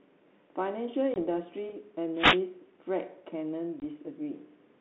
financial industry analyst Fred Cannon disagreed